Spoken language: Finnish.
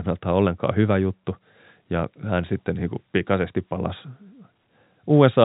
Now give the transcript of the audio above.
kannaltaan ollenkaan hyvä juttu – ja hän sitten niin kuin pikaisesti palasi USA